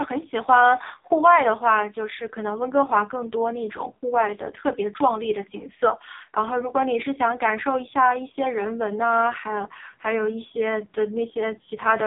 很喜欢户外的话，就是可能温哥华更多那种户外的特别壮丽的景色。然后，如果你是想感受一下一些人文呐、还有还有一些的那些其他的